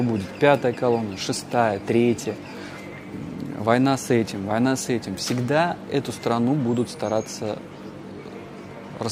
будет пятая колонна, шестая, третья, война с этим, война с этим. Всегда эту страну будут стараться